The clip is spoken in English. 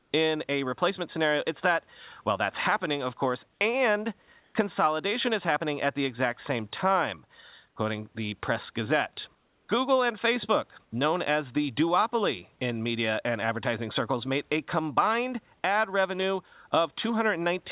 in a replacement scenario, it's that, well, that's happening, of course, and consolidation is happening at the exact same time. Quoting the Press Gazette. Google and Facebook, known as the duopoly in media and advertising circles, made a combined ad revenue of $219